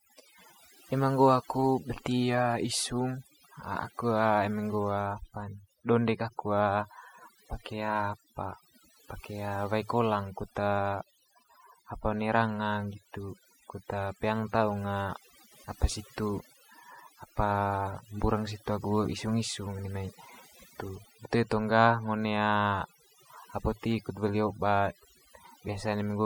Eme nggo aku beti isung aku eme nggo apa'n donde kaku pake apa pake wae kolang kut apa one ranga nggitu kut peang taung apa situ apa mbureng situ agu isung isung one mai itu. Eme toe tong ga ngo one apotik kut weli obat biasa'n eme nggo